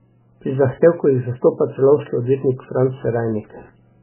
Pri zahtevku jih zastopa celovški odvetnik Franz Serajnik.